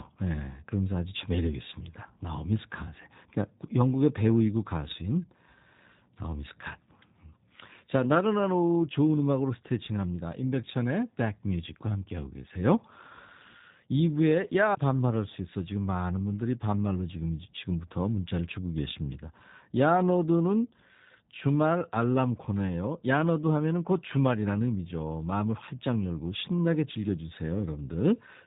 예. 그러면서 아주 참 매력 있습니다. 나오미 스카세. 그러니까 영국의 배우이고 가수인 나오미 스캇. 카 자, 나른한 오후 좋은 음악으로 스트레칭합니다. 임백천의 백뮤직과 함께하고 계세요. 2부에 야 반말할 수 있어. 지금 많은 분들이 반말로 지금 지금부터 문자를 주고 계십니다. 야 너도는 주말 알람 코너예요. 야 너도 하면은 곧 주말이라는 의미죠. 마음을 활짝 열고 신나게 즐겨 주세요, 여러분들.